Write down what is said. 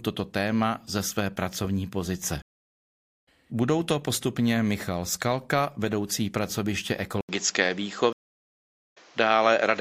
toto téma ze své pracovní pozice. Budou to postupně Michal Skalka, vedoucí pracoviště ekologické výchovy, dále Radek